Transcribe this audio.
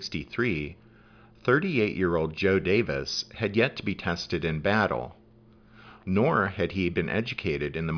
1863, 38 year old Joe Davis had yet to be tested in battle, nor had he been educated in the